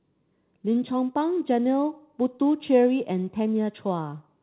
Lim Chong Pang Janil Puthucheary and Tanya Chua